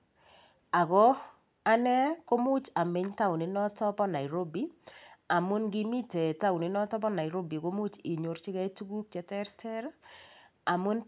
ako anee komuch ameny taoninoto bo Nairobi amun ngimite taoninoto bo Nairobi komuch inyorchigei tuguk cheterter amun